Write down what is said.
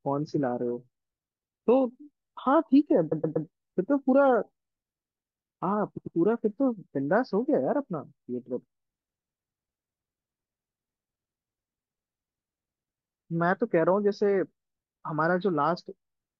कौन सी ला रहे हो तो हाँ ठीक है फिर तो पूरा हाँ पूरा फिर तो बिंदास हो गया यार अपना ये ट्रिप मैं तो कह रहा हूँ जैसे हमारा जो लास्ट